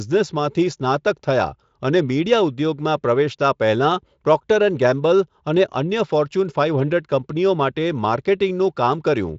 બિઝનેસમાંથી સ્નાતક થયા અને મીડિયા ઉદ્યોગમાં પ્રવેશતાં પહેલાં પ્રોક્ટર એન્ડ ગેમ્બલ અને અન્ય ફોર્ચ્યૂન ફાઈવ હન્ડ્રેડ કંપનીઓ માટે માર્કેટિંગનું કામ કર્યું.